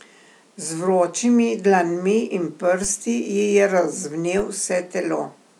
Z vročimi dlanmi in prsti ji je razvnel vse telo.